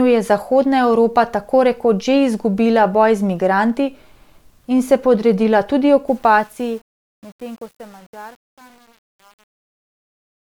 je Zahodna Evropa tako rekoč že izgubila boj z migranti in se podredila tuji okupaciji, medtem ko se Madžarska ne namerava predati.